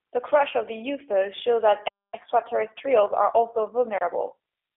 The crash of the UFO shows that extraterrestrials are also vulnerable.